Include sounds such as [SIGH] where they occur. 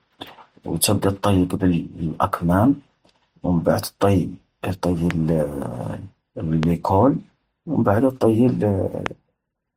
وتبدأ طي قبل الأكمام، ومن بعد طي تطي [HESITATION] الليكول، ومن بعد تطي [HESITATION]